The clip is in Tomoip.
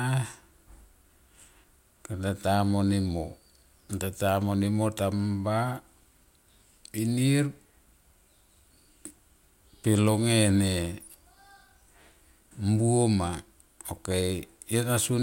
kata tamo nemo, kata tamo tamba minir ti longe ne mbuo ma ok yo ta soni